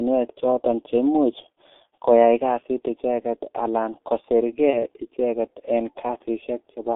choton cheimuch koyai kasit icheket anan kosirgee icheket en kasisiek chebo